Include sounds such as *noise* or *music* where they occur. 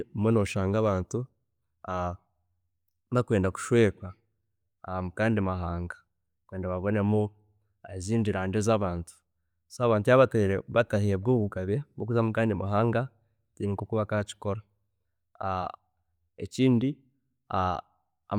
obumwe noshanga abantu *hesitation* bakwenda kushweera omugandi mahanga *hesitation* kugira ngu babaoneyo ezindi rangi, so abantu yaaba batahiirwe batahiirwe obugabe bwokuza mugandi mahanga tiheine nkoku bakakikora, *hesitation* ekindi